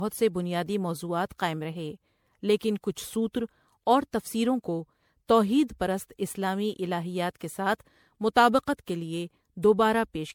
بہت سے بنیادی موضوعات قائم رہے، لیکن کچھ سوتر اور تفسیروں کو توحید پرست اسلامی الہیات کے ساتھ مطابقت کے لیے دوبارہ پیش